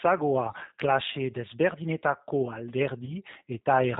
gaitzagoa klase desberdinetako alderdi eta